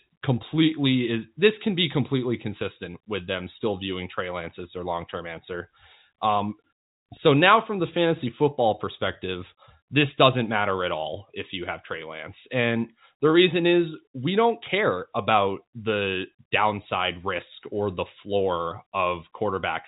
completely is this can be completely consistent with them still viewing Trey Lance as their long term answer. Um, so now from the fantasy football perspective, this doesn't matter at all if you have Trey Lance. And the reason is we don't care about the downside risk or the floor of quarterbacks